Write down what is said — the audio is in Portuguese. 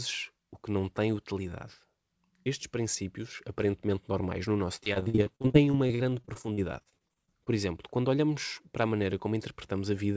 uses o que não tem utilidade. Estes princípios, aparentemente normais no nosso dia a dia, contêm uma grande profundidade. Por exemplo, quando olhamos para a maneira como interpretamos a vida,